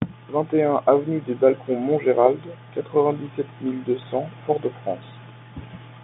vingt et un avenue des Balcons Montgéralde, quatre-vingt-dix-sept mille deux cents Fort-de-France